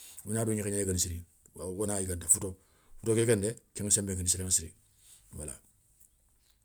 wo gna do gnékhé gna yigana siri wo na yigana ta fouto, fouto kendé keŋa senbé kina séréŋa siri wala.